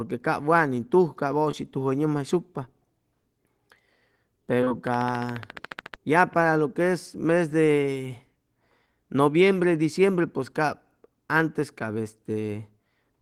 porque cap wanin tuj cap ʉshi tuj hʉy nʉmjayshucpa pero ca ya para lo que es mes de noviembre, diciembre pues cap antes cap este